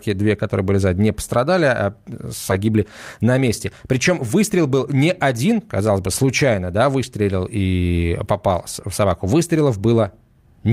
две, которые были сзади, не пострадали, а э, собаки, погибли на месте. Причем выстрел был не один, казалось бы, случайно, да, выстрелил и попал в собаку. Выстрелов было